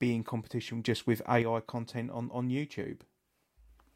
be in competition just with AI content on, on YouTube?